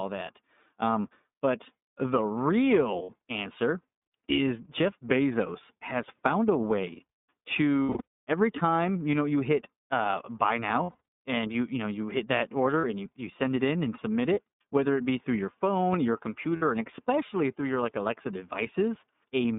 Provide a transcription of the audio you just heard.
all that um, but the real answer is jeff bezos has found a way to every time you know you hit uh, buy now and you you know you hit that order and you, you send it in and submit it whether it be through your phone your computer and especially through your like alexa devices a